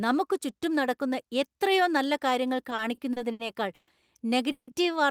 നമുക്ക് ചുറ്റും നടക്കുന്ന എത്രയോ നല്ല കാര്യങ്ങൾ കാണിക്കുന്നതിനേക്കാൾ നെഗറ്റീവ്